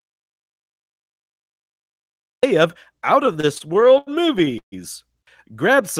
to day of out of this world movies. Grab some